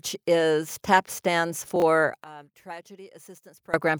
is TAPS stands for um, Tragedy Assistance Program